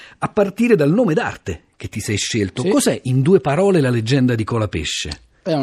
a partire dal nome d'arte che ti sei scelto. Sì. Cos'è in due parole la leggenda di Colapesce? È una